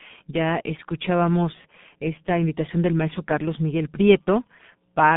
ya escuchábamos esta invitación del maestro Carlos Miguel Prieto